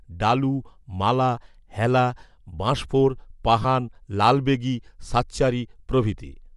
ডালু, মালা, হেলা, বাঁশফোর, পাহান, লালবেগী, সাচ্চারি প্রভৃতি